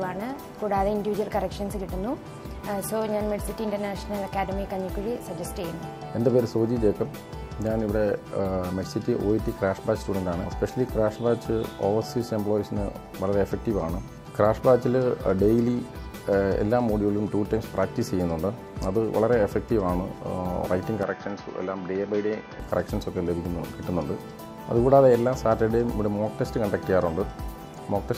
കൂടാതെ individual corrections കിട്ടുന്നു so ഞാൻ Medcity International Academy Kanjikuzhi suggest ചെയ്യുന്നു എൻ്റെ പേര് സോജി ജേക്കബ് ഞാനിവിടെ Medcity O T crash batch ആണ് സ്പെഷ്യലി ക്രാഷ് ബാച്ച് ഓവർസീസ് എംപ്ലോയീസിന് വളരെ എഫക്റ്റീവാണ് ക്രാഷ് ബാച്ചിൽ ഡെയിലി എല്ലാ മോഡ്യൂളും ടു ടൈംസ് പ്രാക്ടീസ് ചെയ്യുന്നുണ്ട് അത് വളരെ എഫക്റ്റീവാണ് റൈറ്റിംഗ് കറക്ഷൻസ് എല്ലാം ഡേ ബൈ ഡേ കറക്ഷൻസൊക്കെ ലഭിക്കുന്നു കിട്ടുന്നുണ്ട് അതുകൂടാതെ എല്ലാ സാറ്റർഡേയും ഇവിടെ മോക്ക് ടെസ്റ്റ് കണ്ടക്ട് ചെയ്യാറുണ്ട് മോക്ക് ടെസ്റ്റ്